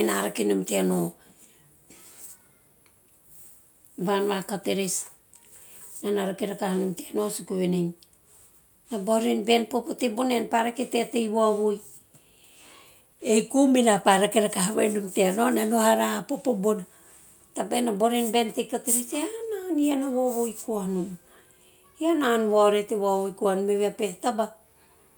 mena rakonom tea nao van va cartevets, evana rake rakahanom tea nao suku venei na buha vo reu bean popo tebona ean pa rake tea tei vaovoi ei kou mena pa rake rahaka vai nom tea nao ne no hara a popo bona tabae na boha voren bean tei cartevets ean na an iana vaovoi koanom, ean na ann voarete vaovoi ko anom evehe a peha taba